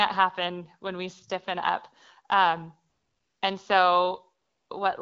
happen when we stiffen up. Um, and so, what